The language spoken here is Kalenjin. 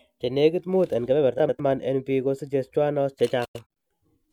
Chenegit 5.10% en biik kosiche schwannomas chechaang'.